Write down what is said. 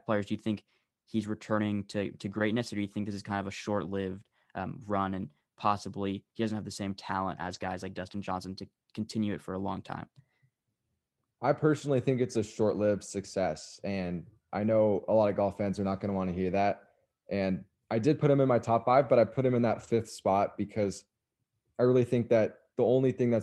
players. Do you think he's returning to to greatness, or do you think this is kind of a short lived um, run and possibly he doesn't have the same talent as guys like Dustin Johnson to continue it for a long time? I personally think it's a short lived success, and I know a lot of golf fans are not going to want to hear that. And I did put him in my top five, but I put him in that fifth spot because I really think that the only thing that's